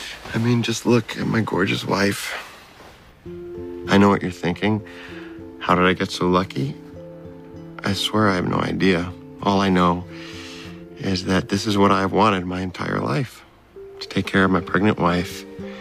I mean, just look at my gorgeous wife. I know what you're thinking. How did I get so lucky? I swear I have no idea. All I know is that this is what I've wanted my entire life to take care of my pregnant wife